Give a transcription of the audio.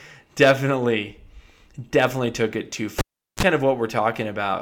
definitely, definitely took it too far. kind of what we're talking about